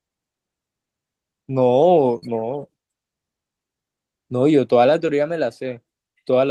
No, no, no, yo toda la teoría me la sé, todas